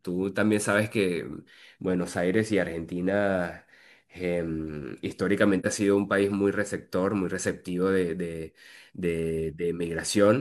tú también sabes que mm, Buenos Aires y Argentina em, históricamente ha sido un país muy receptor, muy receptivo de, de, de, de migración,